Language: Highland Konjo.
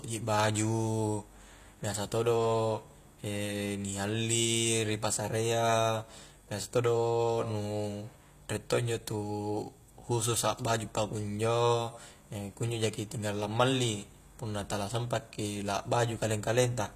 to'ji baju, biasa todo' ni halli ri pasarayya biasa todo' nu riek to' injo tu husus akbaju pakunjo kunjo jaki tinggal lammali punna tala sampakki lakbaju kaleng-kaleng ta